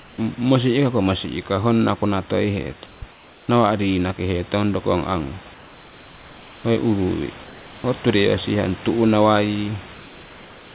mosi'kako mosi'ka honna kunatoi hetong nawa' riinakihetong rokong angu. Hoi uruwii ho turiyosihah, tuhnawa yii,